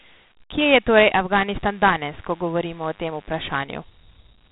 Kje je torej Afganistan danes, ko govorimo o tem vprašanju?